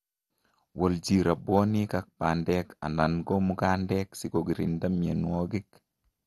Wolji rabwonik ak bandek anan ko mukandek sikokirinda mienwokik